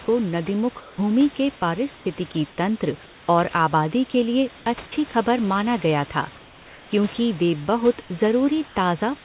को नदीमुख भूमि के पारिस्थितिकी तंत्र और आबादी के लिए 'अच्छी खबर' माना गया था, क्योंकि वे बहुत जरूरी ताज़ा